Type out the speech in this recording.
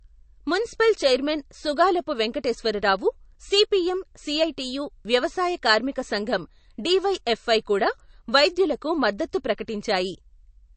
Municipal chairman Sugalapu Venkateswararao, CPM, CITU, వ్యవసాయ కార్మిక సంఘుం డి.వై.ఎఫ్.ఐ. కూడా, వైద్యులకు మద్దతు ప్రకటించాయి.